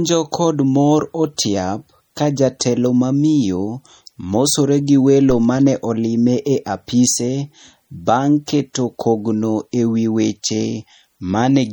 kod mor otiap kajatelo mamiyo mosore giwelo mane olime e apise bang' keto kogno ewi weche mane